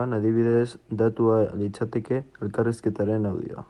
adibidez, datua litzateke elkarrizketaren audioa.